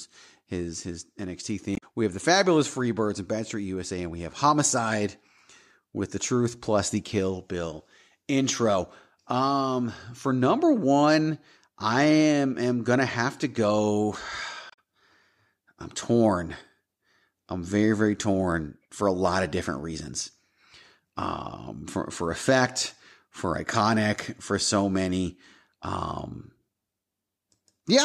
his his NXT theme. We have the fabulous Freebirds and Bad Street USA, and we have Homicide with the Truth plus the Kill Bill intro. Um, for number one, I am am gonna have to go. I'm torn. I'm very very torn for a lot of different reasons. Um, for for effect, for iconic, for so many. Um, yeah,